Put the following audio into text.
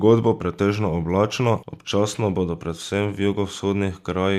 bo pretežno oblačno, občasno bodo predvsem v jugovzhodnih krajih